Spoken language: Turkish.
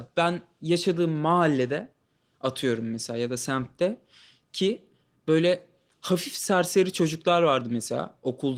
ben yaşadığım mahallede atıyorum mesela ya da semtte ki böyle hafif serseri çocuklar vardı mesela okulda